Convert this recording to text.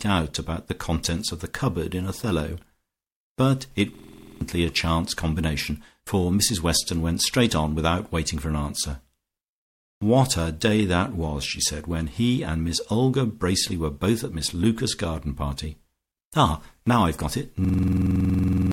out about the contents of the cupboard in Othello, but it evidently a chance combination, for Mrs Weston went straight on without waiting for an answer. "What a day that was," she said, "when he and Miss Olga Bracely were both at Miss Lucas's garden party. Ah, now I've got it. wanted